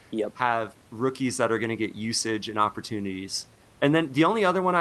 yep. have rookies that are going to get usage and opportunities. And then the only other one I